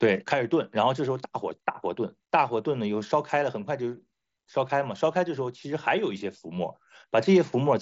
对，开始炖，然后这时候大火大火炖，大火炖呢又烧开了，很快就烧开嘛，烧开这时候其实还有一些浮沫，把这些浮沫